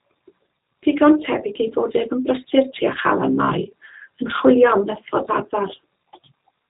Digon tebyg ei fod ef yn brysur tua Chalanmai yn chwilio am nythod adar.